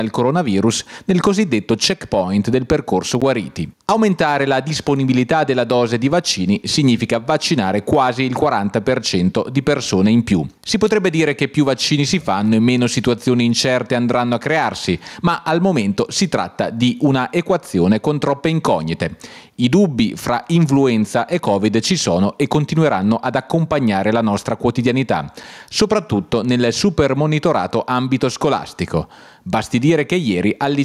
al coronavirus nel cosiddetto checkpoint del percorso Guariti. Aumentare la disponibilità della dose di vaccini significa vaccinare quasi il 40% di persone in più. Si potrebbe dire che più vaccini si fanno e meno situazioni incerte andranno a crearsi, ma al momento si tratta di una equazione con troppe incognite. I dubbi fra influenza e Covid ci sono e continueranno ad accompagnare la nostra quotidianità, soprattutto nel super monitorato ambito scolastico. Basti dire che ieri al